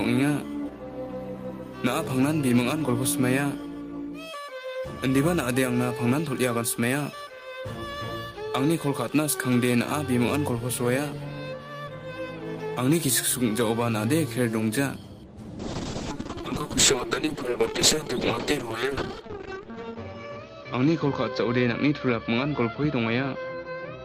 dụng nhờ Nó phẳng năng bị mừng ăn gồl hos mây Indiba na adiang na phẳng năng thuật lia gắn smây Angni ờ, kolkatna skang de na bị mừng ăn gồl hos waya Angni kisik sung jauba na de kher dong ja อังกุคุชงตันนี่พลบัติชาตุกงเติรวยะอังนี่คลขัดเจ้าเดนักนี่ทุลับมังันกลพุยตรงวยะ